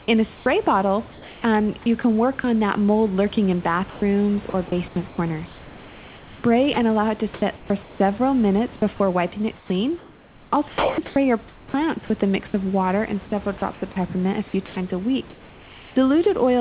in a spray bottle, um, you can work on that mold lurking in bathrooms or basement corners. Spray and allow it to set for several minutes before wiping it clean. Also, you can spray your plants with a mix of water and several drops of peppermint a few times a week. Diluted oil